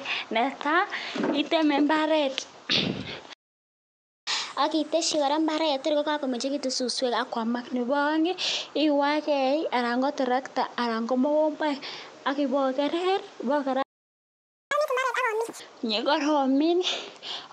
netaa iteme mbaret ak itesyi kora imbaret Toor ko komeng'ekitun suswek akwamak, nebo oeng iwee ak eiik anan ko terekta anan ko mokomboik ak ibokerer ibakokararanit imbaret ak omin, yekaromin